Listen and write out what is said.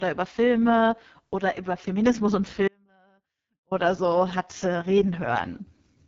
über Filme oder über Feminismus und Filme oder so hat äh, reden hören.